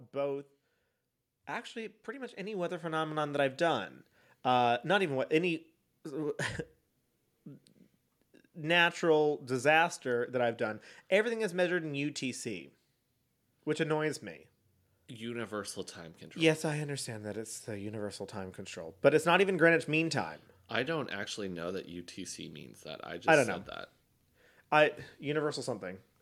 both, actually, pretty much any weather phenomenon that I've done. Uh, not even what any natural disaster that I've done, everything is measured in UTC, which annoys me. Universal time control. Yes, I understand that it's the universal time control, but it's not even Greenwich Mean Time. I don't actually know that UTC means that. I just I don't know. that. I universal something.